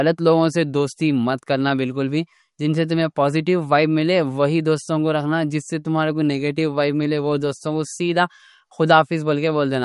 غلط لوگوں سے دوستی مت کرنا بالکل بھی جن سے تمہیں پازیٹو وائب ملے وہی دوستاں کو رکھنا جس سے تمہارے کو نیگیٹو وائب ملے وہ دوستاں کو سیدھا خدا حافظ بلکہ بول جانا